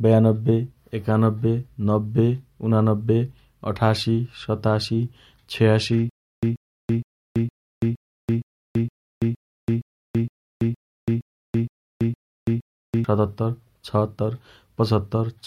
बयान्नब्बे, एकान्नब्बे, नब्बे, उनान्नब्बे, अठासी, सतासी, छयासी, सतहत्तर, छहत्तर, पचहत्तर,